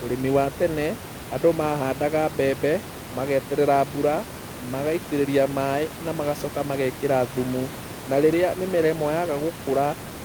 Ũrĩmi wa tene, andũ mahandaga mbembe, mageterera mbura, magaitĩrĩria maaĩ na magacoka magekĩra thumu, na rĩrĩa mĩmera ĩmwe yaga gũkũra